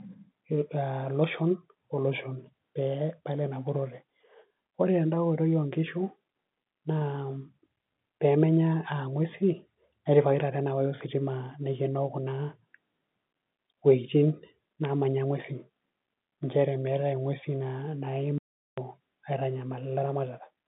iloshon oloshon pee epal empurore, ore tenda oitoi oo nkishu naaa pee menya ing'uesi netipikaki taata ena wire ositima, naikenoo kuna wueitin naamanya ng'uesin, nchere meetae inguesin aitanyama ilaramatak.